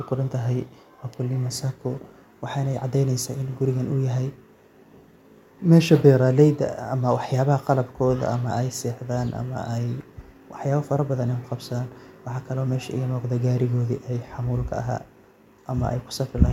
kuqorontahay ukulima sacco, wexeyna cadeneysa mesha beraleyda ah ama waxayaba qalabkoda ama ey sexdan ama wax farabadan kuqabsadan, waxa kalo mesha igamuqda garigi ee xamulka aha ey kusafri